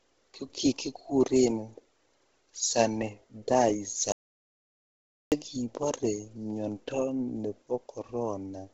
chekikibore Sanitizers chekibore miando ne bo korona